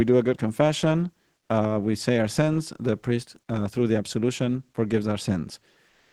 do a good confession, uh, we say our sins. The priest, uh, through the absolution, forgives our sins.